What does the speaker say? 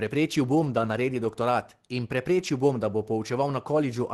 Preprečil bom, da naredi doktorat, in preprečil bom, da bo poučeval na kolidžu